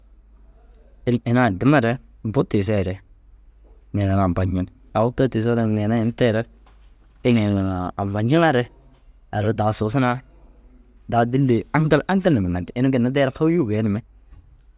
in ini addimare bu tiiseere neere ru ampanciŋ. Au te tiisoore neere ini tee re inii azanciŋaare ai re daa tusus na daa dîlli aŋkal aŋkal numa nagda ini ginna fôuyu geenimmi.